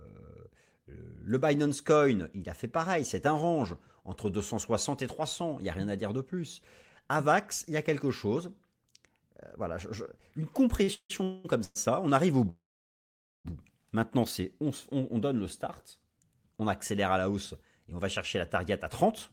le Binance Coin, il a fait pareil, c'est un range entre 260 et 300, il n'y a rien à dire de plus. Avax, il y a quelque chose. Euh, voilà, une compression comme ça, on arrive au bout. Maintenant, c'est on donne le start, on accélère à la hausse et on va chercher la target à 30,